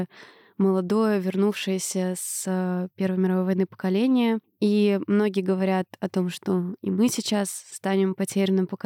молодое, вернувшееся с Первой мировой войны поколение. И многие говорят о том, что и мы сейчас станем потерянным